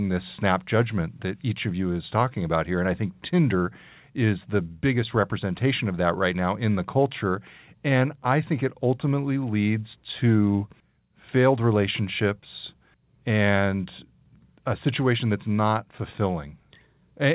this snap judgment that each of you is talking about here. And I think Tinder is the biggest representation of that right now in the culture. And I think it ultimately leads to failed relationships and a situation that's not fulfilling.